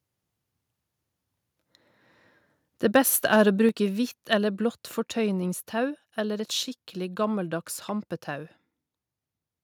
Det beste er å bruke hvitt eller blått fortøyningstau eller et skikkelig gammeldags hampetau.